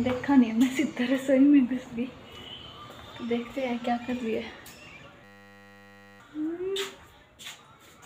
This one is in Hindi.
देखा नहीं है मैं सीधा रसोई में घुस गई तो देखते हैं क्या कर रही है